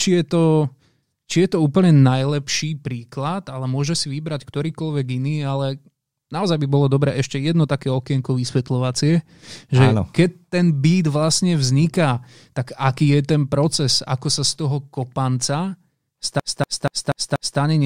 či je to či je to úplne najlepší príklad, ale môže si vybrať ktorýkoľvek iný, ale naozaj by bolo dobré ešte jedno také okienko vysvetľovacie, že Áno. keď ten byt vlastne vzniká, tak aký je ten proces, ako sa z toho kopanca stane